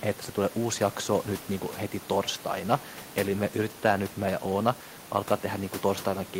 että se tulee uusi jakso nyt niin kuin heti torstaina, eli me yritetään nyt mä ja Oona alkaa tehdä niin kuin torstainakin